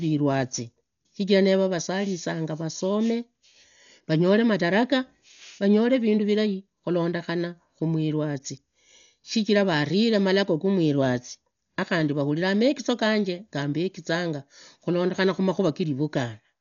rirwazi, sichira nee vasalizanga vasome, vanyore madararia, vanyole vindu vilai khulondekhana khumwirwazi shichira variree malago gamwirwazi, avahurira megizo ajanje gambaekhizanga khulondekhana navivugana,